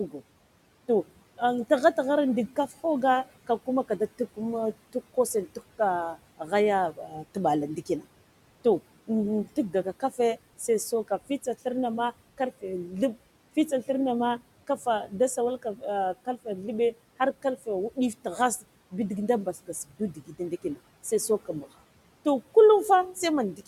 khogo toh tighe tighaga dik kafe hoga ka kuma kada tik tik kossi tuk ka ghaya tiɓala ndikina toh in tigga ga kafe se soka fitsa thirne ma karfe dhilb fitsa thirne ma karfa da sawalka karfe dhilɓe har karfe wuɗif taghas bidigil da mɓasga sukdu digit digitna se soka nugha toh kullum fah se man